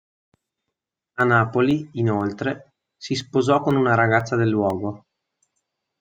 A Napoli, inoltre, si sposò con una ragazza del luogo.